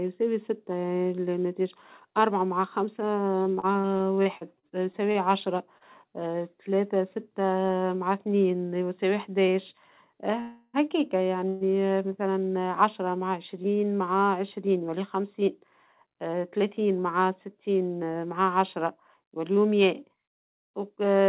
يساوي ستة النتيجة ، أربعة مع خمسة مع واحد يساوي عشرة ، ثلاثة ستة مع اثنين يساوي أحد عشر ، هكاكا يعني مثلا عشرة مع عشرين مع عشرين خمسين ، ثلاثين مع ستين مع عشرة يوليو 100 ،